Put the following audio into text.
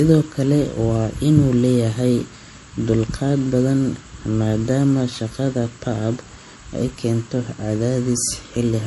Sidoo kale, waa inuu leeyahay dulqaad badan, maadaama shaqada pub ay keento cadaadis xilli